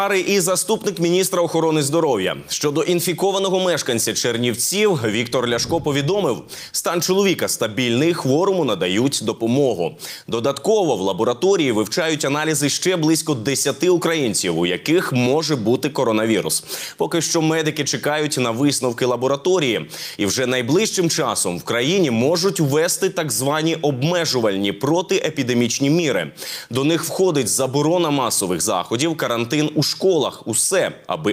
і заступник міністра охорони здоров'я щодо інфікованого мешканця Чернівців Віктор Ляшко повідомив, стан чоловіка стабільний, хворому надають допомогу. Додатково в лабораторії вивчають аналізи ще близько 10 українців, у яких може бути коронавірус. Поки що медики чекають на висновки лабораторії, і вже найближчим часом в країні можуть ввести так звані обмежувальні протиепідемічні міри. До них входить заборона масових заходів заходів, карантин у школах усе, аби